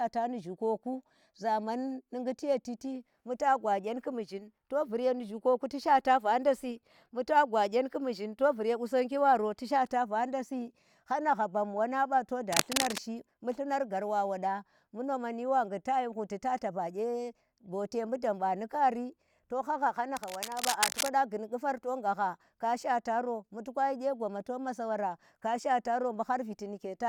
shwata ni zhi koku zaman ni ghiti ye chitti, bu ta gwa gyen ki mishin to vur ye, zhiko ku tu shwata vanda si bu ta gwa gyen ki mishun to vur ye qusonjiji waro su shwata va dasi. Hanana bam wana ba to da lluhar shi bu lluyar ghar wa woda bu do mandi wa ghud tayi hhud ye bote bu damwa ni kaari, to hanya, ha ha ha wana ba, a to kada ghun qufar to ghahha ka shwataro bu toka shi kye goma to masa wara ka shwatare bu har viti ni ke